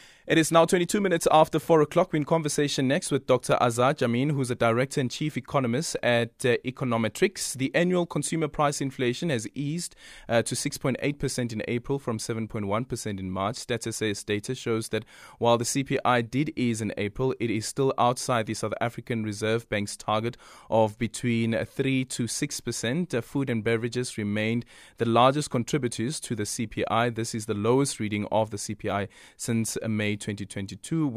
It is now 22 minutes after 4 o'clock. We're in conversation next with Dr. Azar Jammine, who's a director and chief economist at uh, Econometrix. The annual consumer price inflation has eased uh, to 6.8% in April from 7.1% in March. StatsSA's data shows that while the CPI did ease in April, it is still outside the South African Reserve Bank's target of between 3 to 6%. Uh, food and beverages remained the largest contributors to the CPI. This is the lowest reading of the CPI since May 2022